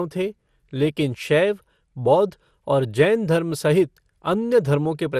थे, लेकिन शैव, बौद्ध और जैन धर्म सहित अन्य धर्मों के